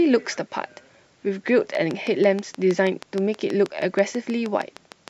looks the part with grille and headlamps designed to make IT look aggressively wide